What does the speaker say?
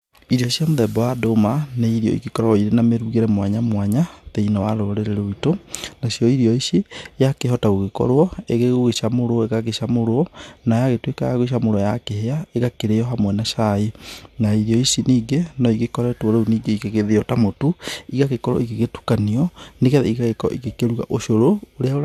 Irio cia mũthemba wa ndũma, nĩ irio igĩkoragwo irĩ na mũrugĩre mwanya mwanya thĩiniĩ wa rũrĩrĩ rwitũ, nacio irio ici ya kĩhota gũgĩkorwo rĩngĩ gũgĩcamũrwo, igagĩcamũrwo na yagĩtuĩka ya gũgĩcamũrwa ya kĩhĩa, ĩgakĩrĩyo hamwe na cai na irio ici ningĩ no ĩgĩkoretwo igĩthĩyo ta mũtu, ĩgagĩkorwo ĩgĩtukanio, nĩgetha ĩgagĩkorwo ĩgĩkĩruga ũcũrũ ũrĩa